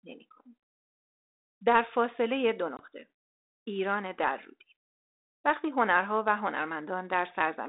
نمی کنید. در فاصله دو نقطه ایران رودی. وقتی هنرها و هنرمندان در سرزمین